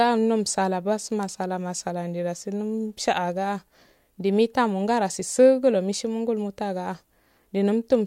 umsalah bass matsala matsala mdeluwaro umsalah bass dasi umsheyaga ndimittangaro si sugulu mishumongo muta ga mduhunttum